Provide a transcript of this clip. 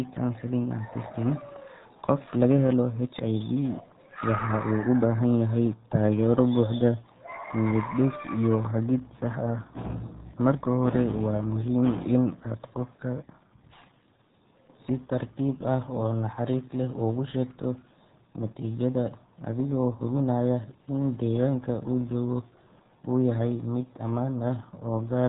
Counseling and Testing) qof laga helo HIV waxa uu u baahan yahay taageero buuxda, niyad dhis iyo hagid sax ah. Marka hore, waa muhiim inaad qofka si tartiib ah oo naxariis leh ugu sheegto natiijada, adigoo hubinaya in deegaanka uu joogo uu yahay mid ammaan ah oo gaar